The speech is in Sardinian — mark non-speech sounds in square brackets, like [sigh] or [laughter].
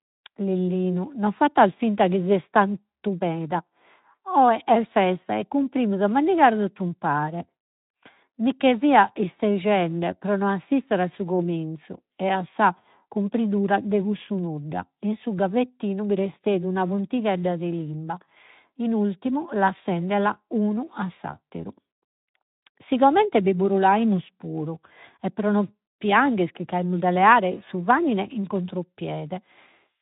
Lillinu, no fattas finta chi ses [hesitation] meda. Oe est festa e cumprimus a mandigare tot'umpare. Mi che fia istejende pro no assistere a su cominzu e a sa cumpridura de cussu nudda. In su gavettino bi resteit una puntighedda de limba, in ultimu lassendela unu a s'atteru. Sigomente bi burulaimus puru e pro no pianghere chircaimus de leare su famine in contropiede.